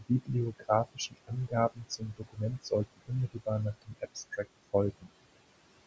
bibliografischen Angaben zum Dokument sollten unmittelbar nach dem Abstract folgen.